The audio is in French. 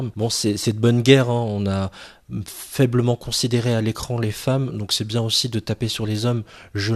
Bon, c'est de bonne guerre, hein. on a faiblement considéré à l'écran les femmes, donc c'est bien aussi de taper sur les hommes, je